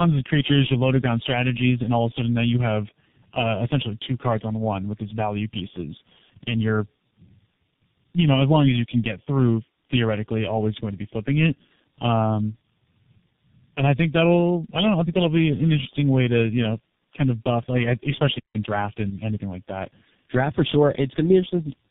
tons of creatures, your loaded ground strategies, and all of a sudden now you have uh, essentially two cards on one with this value pieces, and you're, you know, as long as you can get through, theoretically, always going to be flipping it. Um, and I think that'll, I don't know, I think that'll be an interesting way to, you know, kind of buff, like especially in draft and anything like that. Draft for sure. It's going to be interesting.